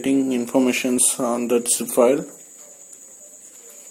getting informations on that zip file